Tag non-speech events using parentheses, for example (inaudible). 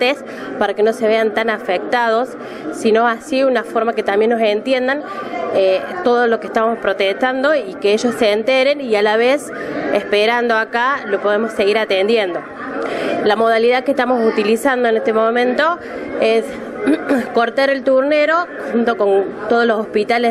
para que no se vean tan afectados, sino así una forma que también nos entiendan eh, todo lo que estamos protestando y que ellos se enteren y a la vez, esperando acá, lo podemos seguir atendiendo. La modalidad que estamos utilizando en este momento es (clears throat) cortar el turnero junto con todos los hospitales